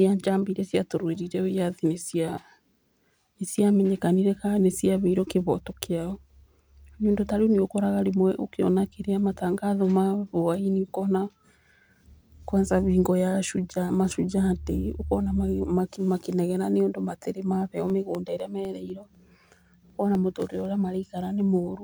cia njamba irĩa ciatũrũire wĩathi nĩciamenyekanire kana nĩcianire kĩhoto kĩao, nĩũndũ ta rĩũ nĩwonaga rĩmwe ũkĩona matangatho ma hwaĩinĩ ũkona kwanza bingo ya mashujaa day ũkona makĩnegena tondũ matĩrĩ mahewa mĩgũnda ĩrĩa mereirwo ,ona mũtũrĩre ũrĩa maraikara nĩ moru,